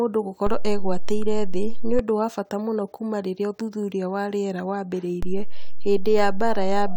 mũndũ gũkorũo egwatĩire thĩ nĩ ũndũ wa bata mũno kuuma rĩrĩa uthuthuria wa rĩera waambĩrĩirie hĩndĩ ya Mbaara ya